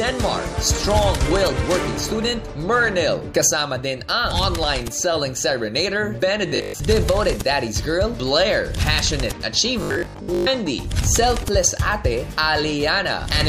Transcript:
Denmark, strong-willed working student Murnil, kasama din ang online selling serenader Benedict, devoted daddy's girl Blair, passionate achiever Wendy, selfless ate Aliana,